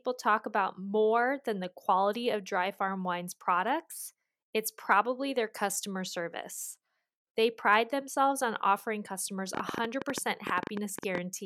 talk about more than the quality of Dry Farm Wines products, it's probably their customer service. They pride themselves on offering customers 100% happiness guaranteed,